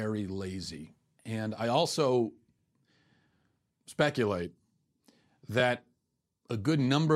lazy, and I also speculate that a good number